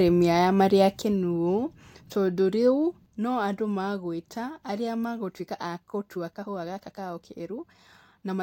arĩmi aya marĩ akenu ũũ tondũ rĩu no andũ magwĩta arĩa magũtuĩka a gũtua kahũa gaka kao keru, na